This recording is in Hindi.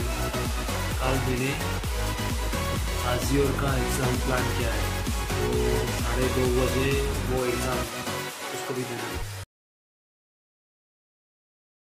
नहीं कल भी नहीं आज ही और का एग्ज़ाम प्लान किया है तो साढ़े दो बजे वो एग्ज़ाम उसको भी देना फिलहाल